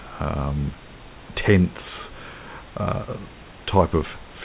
um, tense uh, type of